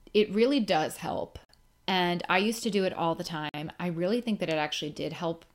it really does help and I used to do it all the time. I really think that it actually did help